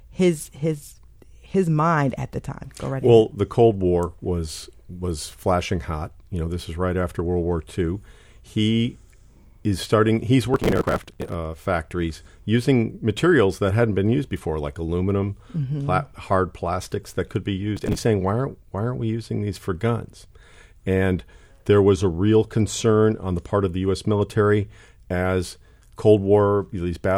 his his his mind at the time. Go right. Well, the Cold War was was flashing hot. You know, this is right after World War II. He is starting. He's working in aircraft uh, factories using materials that hadn't been used before, like aluminum, mm-hmm. pla- hard plastics that could be used. And he's saying, why aren't why aren't we using these for guns? And there was a real concern on the part of the U.S. military as Cold War, these